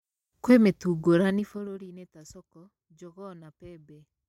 Kwĩ mĩtu ngũrani bũrũri-inĩ ta soko, jogoo na pembe.